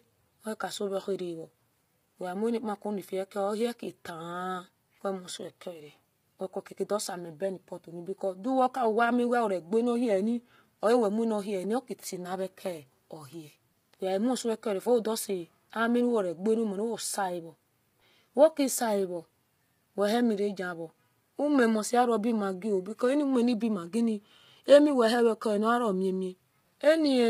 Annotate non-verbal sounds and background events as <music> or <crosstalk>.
wekasovo hiero weamunipamuku gakia owe kutima wemusivoania wekakedo simifu wekuni pubie because duwakami uwehiwo egenihieni oawemuna bieme okitile kia ohie wemosowakerefo wedosiami nuwenregomoni wesi avo wekisiavo wehienirevgenvo umimosti karo bi maggio because anominibe maggi na amiuwehi vekeani oharomimi <hesitation>